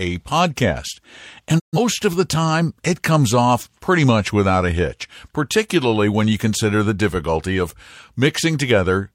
a podcast. And most of the time, it comes off pretty much without a hitch, particularly when you consider the difficulty of mixing together